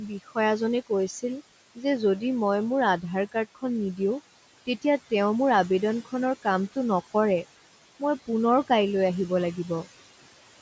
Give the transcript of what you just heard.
বিষয়াজনে কৈছিল যে যদি মই মোৰ আধাৰ কাৰ্ডখন নিদিও তেতিয়া তেওঁ মোৰ আৱেদনখনৰ কামটো নকৰে। মই পুনৰ কাইলৈ আহিব লাগিব।